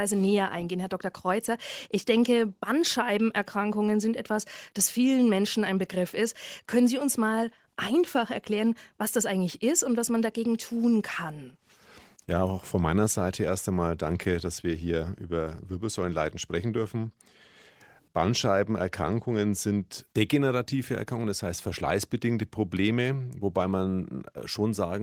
näher eingehen, Herr Dr. Kreuzer. Ich denke, Bandscheibenerkrankungen sind etwas, das vielen Menschen ein Begriff ist. Können Sie uns mal einfach erklären, was das eigentlich ist und was man dagegen tun kann. Ja, auch von meiner Seite erst einmal danke, dass wir hier über Wirbelsäulenleiden sprechen dürfen. Bandscheibenerkrankungen sind degenerative Erkrankungen, das heißt verschleißbedingte Probleme, wobei man schon sagen